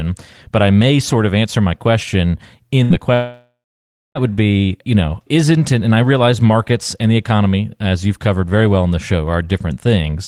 but I may sort of answer my question in the question would be you know isn't it and i realize markets and the economy as you've covered very well in the show are different things